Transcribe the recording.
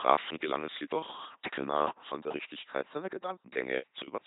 Grafen gelang es jedoch, Eckener von der Richtigkeit seiner Gedankengänge zu